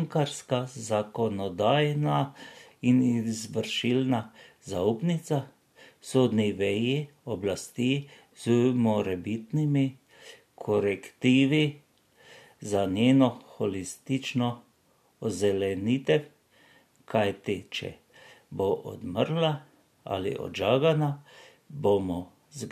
strankarska, zakonodajna in izvršilna zaupnica sodni veji oblasti z morebitnimi korektivi za njeno holistično ozelenitev, kajti če bo odmrla ali odžagana, bomo